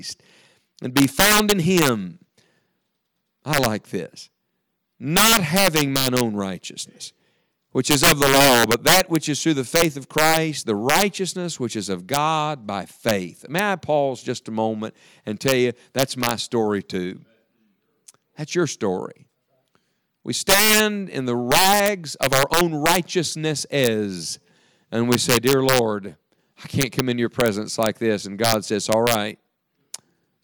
and be found in him. I like this. Not having mine own righteousness, which is of the law, but that which is through the faith of Christ, the righteousness which is of God by faith. May I pause just a moment and tell you that's my story too. That's your story. We stand in the rags of our own righteousness as, and we say, Dear Lord, I can't come into your presence like this. And God says, All right.